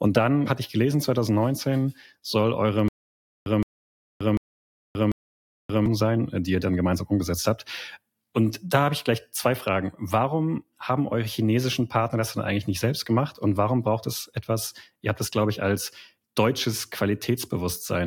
Und dann hatte ich gelesen, 2019 soll eurem sein, äh, die ihr dann gemeinsam umgesetzt habt. Und da habe ich gleich zwei Fragen. Warum haben eure chinesischen Partner das dann eigentlich nicht selbst gemacht? Und warum braucht es etwas, ihr habt es, glaube ich, als deutsches Qualitätsbewusstsein